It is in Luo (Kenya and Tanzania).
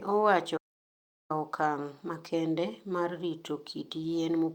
owacho okang' makende mar rito kit yien